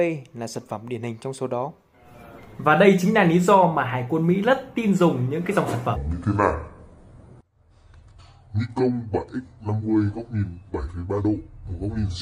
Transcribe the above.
là sản phẩm điển hình trong số đó. Và đây chính là lý do mà Hải quân Mỹ rất tin dùng những cái dòng sản phẩm như thế này. Nikon 7X50 góc nhìn 7,3 độ, một góc nhìn